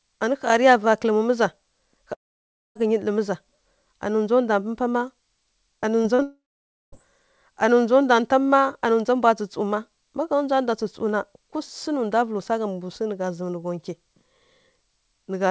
ani ƙha rǝ ya va kǝlǝ mu miza, ƙha ghǝnyi lǝ miza anuwi ndza ndwa mpá má, anuwi ndza anuwi ndza ndwa ntamǝ má, anuwi ndza ndwa tsǝ tsǝw má, ma gha nja ndwa tsǝ tsǝw na kusi nǝ ndwa vǝlu swa gha mbǝ swi nǝ gha zǝmǝ nǝ gha nkwi. Nǝ gha